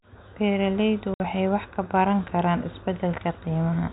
Beeraleydu waxay wax ka baran karaan isbeddelka qiimaha.